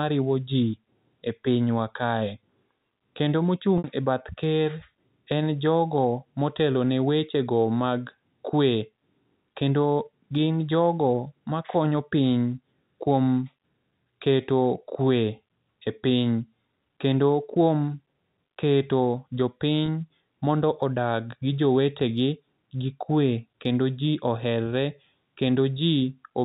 riwo jii e pinywa kae .Kendo mochung' e bath ker en jogo motelo ne weche go mag kwe kendo gin jogo makonyo piny kuom keto kwe e piny. Kendo kuom keto jopiny mondo odag gi jowetegi gi kwe kendo jii oherre kendo jii